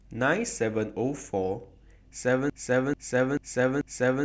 nine seven O four seven